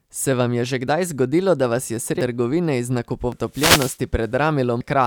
Se vam je že kdaj zgodilo, da vas je sredi trgovine iz nakupovalne zatopljenosti predramilo